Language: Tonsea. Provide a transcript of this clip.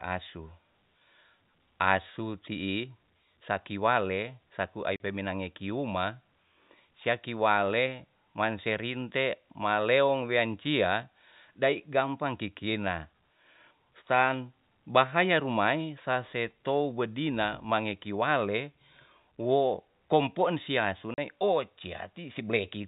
asu asu ti'i saki wale saku ai pe minange kiuma saki wale man se rinte ma leong wian sia dae gampang kikina san bahaya rumai sa se tou wedina mange ki wale wo kompok si asu ne o sia si bleki